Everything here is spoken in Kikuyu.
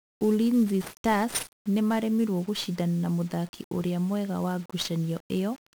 Ulinzi Stars nĩmaremirwo gũcidana na mũthaki ũria mwega wa ngũcanio ĩyo